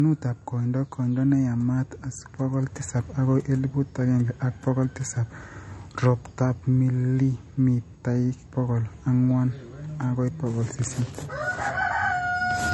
kwenutap koindo - koindo ne yamaat:asl pokol tisap agoi elpuut agenge ak pokol tisap, roptap milimitaik pokol ang'wan agoi pokol sisit